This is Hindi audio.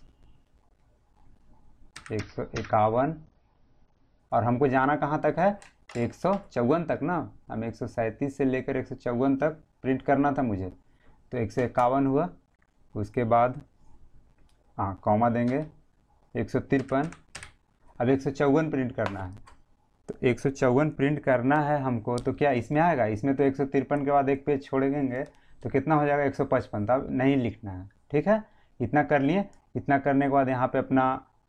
एक सौ इक्यावन और हमको जाना कहाँ तक है एक सौ चौवन तक ना हम एक सौ सैंतीस से लेकर एक सौ चौवन तक प्रिंट करना था मुझे तो एक सौ इक्यावन हुआ उसके बाद हाँ कॉमा देंगे एक सौ तिरपन अब एक सौ चौवन प्रिंट करना है तो एक प्रिंट करना है हमको तो क्या इसमें आएगा इसमें तो एक के बाद एक पेज छोड़ देंगे तो कितना हो जाएगा एक सौ तो नहीं लिखना है ठीक है इतना कर लिए इतना करने के बाद यहाँ पे अपना